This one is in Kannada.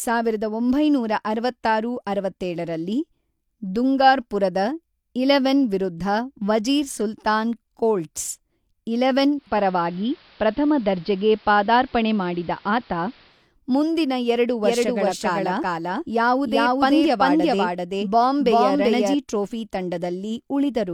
ಸಾವಿರದ ಒಂಬೈನೂರ ಅರವತ್ತಾರು - ಅರವತ್ತೇಳರಲ್ಲಿ ದುಂಗಾರ್ಪುರದ ಇಲೆವನ್ ವಿರುದ್ಧ ವಜೀರ್ ಸುಲ್ತಾನ್ ಕೋಲ್ಟ್ಸ್ ಇಲೆವನ್ ಪರವಾಗಿ ಪ್ರಥಮ ದರ್ಜೆಗೆ ಪಾದಾರ್ಪಣೆ ಮಾಡಿದ ಆತ, ಮುಂದಿನ ಎರಡು ವರ್ಷಗಳ ಕಾಲ ಯಾವುದೇ ಪಂದ್ಯವಾಡದೆ ಬಾಂಬೆಯ ರಣಜಿ ಟ್ರೋಫಿ ತಂಡದಲ್ಲಿ ಉಳಿದರು.